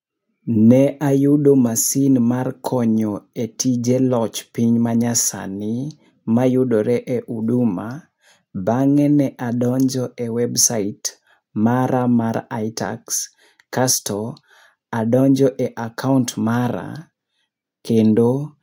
Ne ayudo masin mar konyo e tije loch piny manyasani mayudore e Uduma. Bang'e ne adonjo e websait mara mar iTax kasto adonjo e akaont mara. Kendo